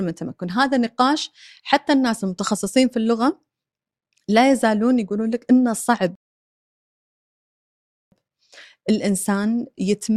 من التمكن هذا نقاش حتى الناس المتخصصين في اللغة لا يزالون يقولون لك إنه صعب الإنسان